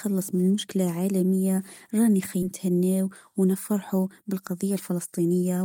نتخلص من مشكلة عالمية راني خيرت نتهني ونفرحو بالقضية الفلسطينية